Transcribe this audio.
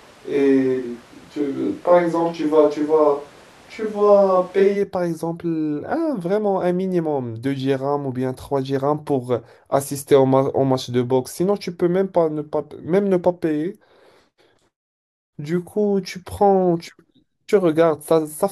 Et tu, par exemple, tu vas, tu vas, tu vas payer, par exemple, un, vraiment un minimum, 2 dirhams ou bien 3 dirhams pour euh, assister au, ma- au match de boxe. Sinon, tu peux même pas ne pas, même ne pas payer. Du coup, tu prends, tu, tu regardes, ça, ça